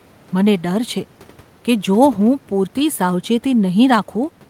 મને ડર છે કે જો હું પૂરતી સાવચેતી નહીં રાખું